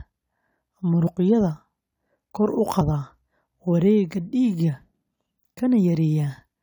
muruqyada, kor u qaadaa wareegga dhiigga, kana yareeyaa